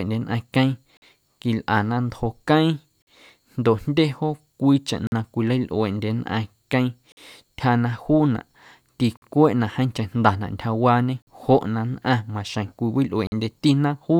nnꞌaⁿ queeⁿ quilꞌana ntjo queeⁿ ndoꞌ jndye joo cwiicheⁿ na cwilalꞌuendye nnꞌaⁿ queeⁿ ntyja na juunaꞌ ticueeꞌcheⁿ na jeeⁿcheⁿ ndyaꞌ jndanaꞌ ntyjawaañe joꞌ na nnꞌaⁿ maxjeⁿ cwiwilꞌueeꞌndyetina